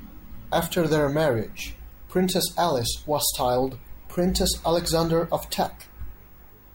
After their marriage, Princess Alice was styled Princess Alexander of Teck.